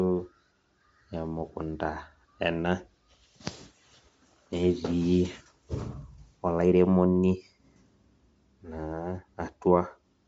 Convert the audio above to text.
emukunda ena netii olairemoni na atua